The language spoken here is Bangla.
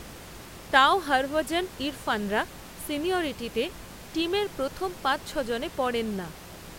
তাও, হরভজন, ইরফানরা, সিনিয়রিটিতে, টিমের প্রথম পাচঁছজনে পড়েন না